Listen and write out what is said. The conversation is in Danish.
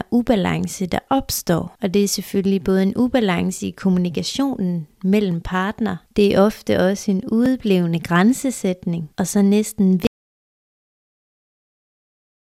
ubalance, der opstår. Og det er selvfølgelig både en ubalance i kommunikationen mellem partner, det er ofte også en udblevende grænsesætning, og så næsten